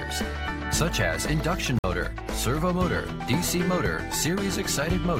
such as induction motor, servo motor, DC motor, series excited